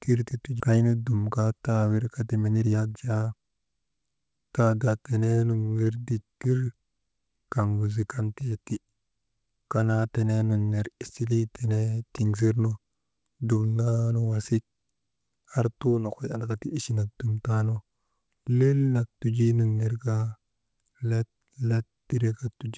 ti tuji. Kay nu dum kaa tawirka ti minili yak jaa taadaa teneenun ner kaŋgu zikan teeti. Kanaa tenee nun ner isilii tiŋsernu dumnaanu wasik artuu nokoy yan ti ichi nak dum taanu lell nak tujii nun ner kaa let let tireka tuji,